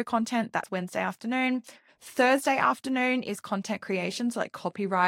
content, that's Wednesday afternoon. Thursday afternoon is content creation, so like copywriting,